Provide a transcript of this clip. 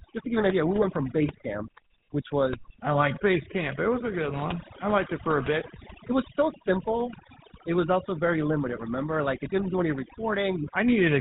just to give you an idea we went from basecamp which was i like basecamp it was a good one i liked it for a bit it was so simple it was also very limited remember like it didn't do any reporting i needed a